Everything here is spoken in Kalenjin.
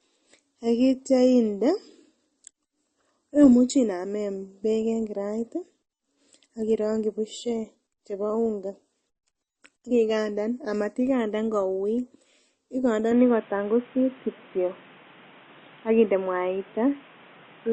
ak itya inde, imuchii inamen beek en kirait ih ak irongyi bushek chebo unga ak ikandan, amatikandan kouit igondonii kotangusit kityo akinde mwaita